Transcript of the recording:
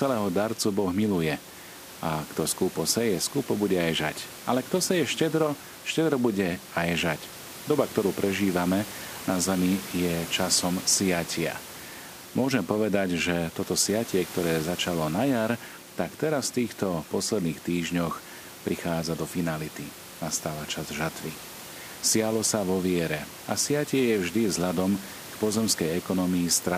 darcu Boh miluje. A kto skúpo seje, skúpo bude aj žať. Ale kto seje štedro, štedro bude aj žať. Doba, ktorú prežívame na zemi, je časom siatia. Môžem povedať, že toto siatie, ktoré začalo na jar, tak teraz v týchto posledných týždňoch prichádza do finality. Nastáva čas žatvy. Sialo sa vo viere a siatie je vždy vzhľadom k pozemskej ekonomii stratou